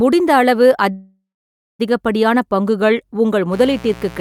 முடிந்த அளவு அதிகப்படியான பங்குகள் உங்கள் முதலீட்டிற்குக் கிடைக்க இது வழி